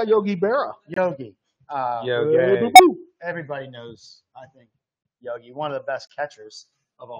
got Yogi Berra. Yogi. Uh, Yogi. Everybody knows, I think, Yogi, one of the best catchers of all